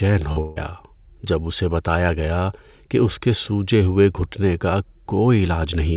چین ہو گیا جب اسے بتایا گیا کہ اس کے سوجے ہوئے گھٹنے کا کوئی علاج نہیں